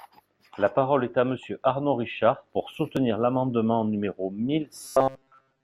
La parole est à Monsieur Arnaud Richard, pour soutenir l’amendement numéro mille cent